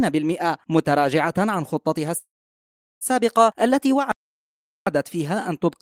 25% متراجعة عن خطتها السابقة التي وعدت فيها أن تبقي